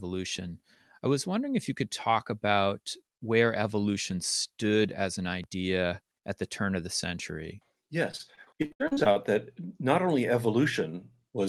evolution. I was wondering if you could talk about where evolution stood as an idea at the turn of the century. Yes. It turns out that not only evolution was